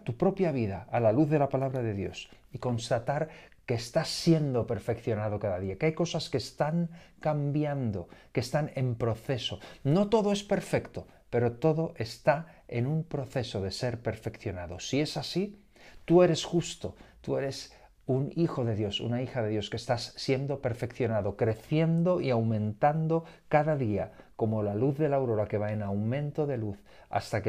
tu propia vida a la luz de la palabra de Dios y constatar que está siendo perfeccionado cada día, que hay cosas que están cambiando, que están en proceso. No todo es perfecto, pero todo está en un proceso de ser perfeccionado. Si es así, tú eres justo, tú eres un hijo de Dios, una hija de Dios, que estás siendo perfeccionado, creciendo y aumentando cada día, como la luz de la aurora que va en aumento de luz hasta que